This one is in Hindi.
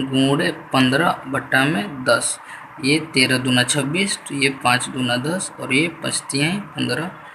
गुणे पंद्रह बट्टा में दस ये तेरह दूना छब्बीस तो ये पाँच दूना दस और ये पचतियाँ पंद्रह